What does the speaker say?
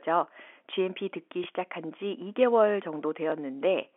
GMP 듣기 시작한 지 2개월 정도 되었는데